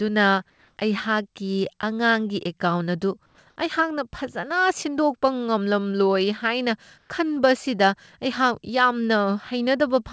ꯑꯗꯨꯅ ꯑꯩꯍꯥꯛꯀꯤ ꯑꯉꯥꯡꯒꯤ ꯑꯦꯀꯥꯎꯟ ꯑꯗꯨ ꯑꯩꯍꯥꯛꯅ ꯐꯖꯅ ꯁꯤꯟꯗꯣꯛꯄ ꯉꯝꯂꯝꯂꯣꯏ ꯍꯥꯏꯅ ꯈꯟꯕ ꯑꯁꯤꯗ ꯑꯩꯍꯥꯛ ꯌꯥꯝꯅ ꯍꯩꯅꯗꯕ